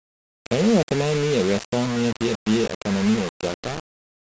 Can YOU recommend Me A Restaurant near P S B Academy At Delta